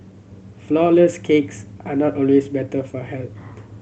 flourless cakes are not always better for health